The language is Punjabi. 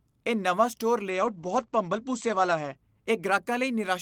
ਇਹ ਨਵਾਂ ਸਟੋਰ ਲੇਆਉਟ ਬਹੁਤ ਭੰਬਲਭੂਸੇ ਵਾਲਾ ਹੈ। ਇਹ ਗ੍ਰਾਹਕਾਂ ਲਈ